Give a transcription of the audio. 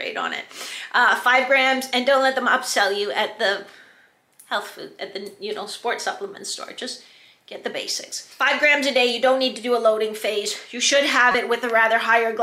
on it. Uh, five grams and don't let them upsell you at the health food, at the, you know, sports supplement store. Just get the basics. Five grams a day, you don't need to do a loading phase. You should have it with a rather higher